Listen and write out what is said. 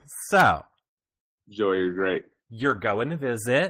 so. Joey, you're great. You're going to visit.